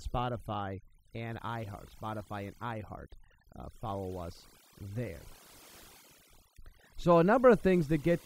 Spotify and iHeart. Spotify and iHeart. Uh, follow us there. So, a number of things to get